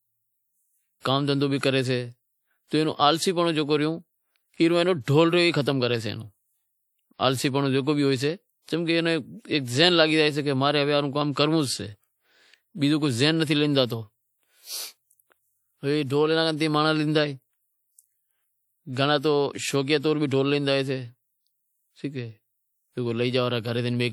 کام دہندہو کرسے، ای آلسیپنڑو ڈھول ئی ختم کریسے، چمکہ ایئے ناں ایک ذہن لاگی زائیسے کہ ماں نیں کیوو کام کرنڑو سے، بیزو کوئی ذہن نتھی لاگی زاتو، گھنڑا تو شوقیا چور بھی ڈھول لیتا